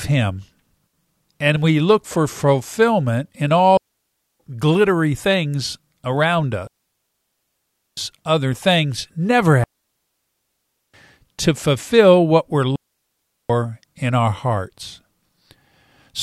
Him and we look for fulfillment in all glittery things around us. those other things never have to fulfill what we're for in our hearts. So